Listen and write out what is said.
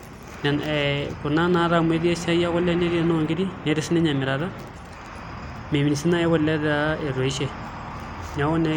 kuna naatoi amu etii esiai ekule netii enoonkiri netii sininye emirata memit sii naai kule etaa etoishe neeku naa